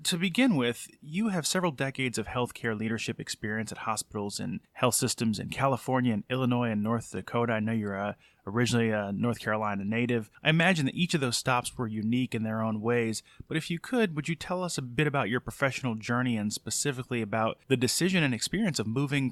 to begin with, you have several decades of healthcare leadership experience at hospitals and health systems in California and Illinois and North Dakota. I know you're a, uh, originally a North Carolina native. I imagine that each of those stops were unique in their own ways, but if you could, would you tell us a bit about your professional journey and specifically about the decision and experience of moving